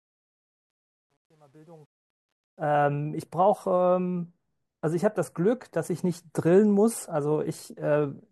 und auch gerade im, im Thema Bildung. Ähm, ich brauche, ähm, also ich habe das Glück, dass ich nicht drillen muss. Also ich, äh,